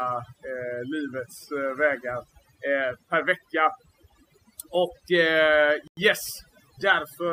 eh, livets eh, vägar eh, per vecka. Och eh, yes, därför